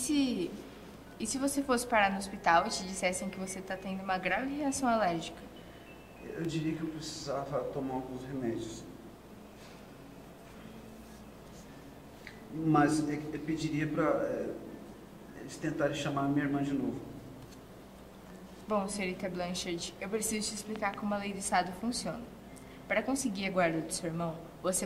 se, e se você fosse parar no hospital e te dissessem que você está tendo uma grave reação alérgica? Eu diria que eu precisava tomar alguns remédios. Mas eu, pediria para eh, eles tentarem chamar minha irmã de novo. Bom, senhorita Blanchard, eu preciso te explicar como a lei do Estado funciona. Para conseguir a guarda do seu irmão, você